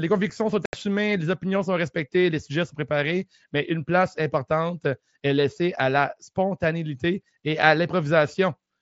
les, convictions sont assumées, les opinions sont respectées, les sujets sont préparés, mais une place importante est laissée à la spontanéité et à l'improvisation.